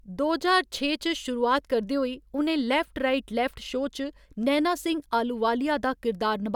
दो ज्हार छे च शुरूआत करदे होई, उ'नें लेफ्ट राइट लेफ्ट शो च नैना सिंह अहलूवालिया दा किरदार